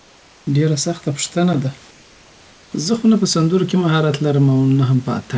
ډیره سخته پوښتنه ده زه خو نه په سندرو کی مهارت لرم او نه هم په اتڼ